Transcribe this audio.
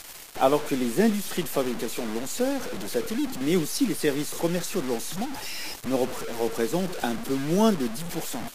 Alors que les industries de fabrication de lanceurs et de satellites, mais aussi les services commerciaux de lancement, ne représentent un peu moins de 10%.